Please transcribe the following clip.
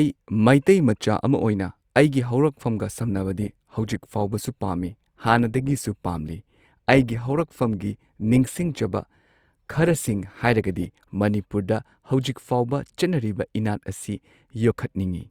ꯑꯩ ꯃꯩꯇꯩ ꯃꯆꯥ ꯑꯃ ꯑꯣꯏꯅ ꯑꯩꯒꯤ ꯍꯧꯔꯛꯐꯝꯒ ꯁꯝꯅꯕꯗꯤ ꯍꯧꯖꯤꯛ ꯐꯥꯎꯕꯁꯨ ꯄꯥꯝꯃꯤ ꯍꯥꯟꯅꯗꯒꯤꯁꯨ ꯄꯥꯝꯂꯤ ꯑꯩꯒꯤ ꯍꯧꯔꯛꯐꯝꯒꯤ ꯅꯤꯡꯁꯤꯡꯖꯕ ꯈꯔꯁꯤꯡ ꯍꯥꯏꯔꯒꯗꯤ ꯃꯅꯤꯄꯨꯔꯗ ꯍꯧꯖꯤꯛ ꯐꯥꯎꯕ ꯆꯠꯅꯔꯤꯕ ꯏꯅꯥꯠ ꯑꯁꯤ ꯌꯣꯈꯠꯅꯤꯡꯉꯤ꯫